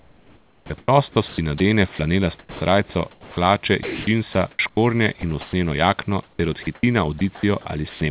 Preprosto si nadene flanelasto srajco, hlače iz džinsa, škornje in usnjeno jakno ter odhiti na avdicijo ali